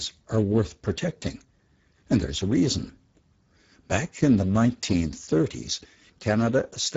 are worth protecting. And there's a reason. Back in the 1930s, Canada